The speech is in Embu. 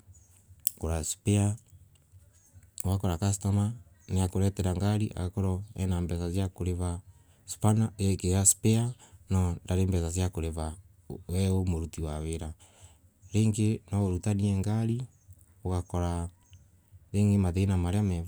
kugura spare ndena mbesa cia wee muruti wa wira na ringi nwa urutanie ngari ugakora mathina maria menayo